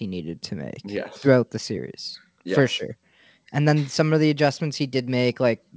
he needed to make yes. throughout the series, yes. for sure. And then some of the adjustments he did make, like